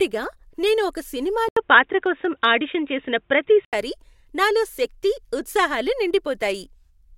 నేను ఒక సినిమాలో పాత్ర కోసం ఆడిషన్ చేసిన ప్రతిసారీ నాలో శక్తి, ఉత్సాహాలు నిండిపోతాయి.